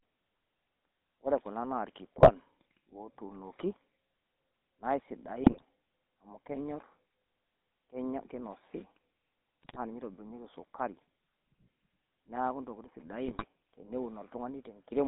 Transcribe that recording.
Ore Kuna naa ilkikuan lotuunoki, naa keisidai amu kenyor, keinosi naa ninye itobirunyieki sukari niaku ntokitin sidain. Neun oltung'ani te nkiremore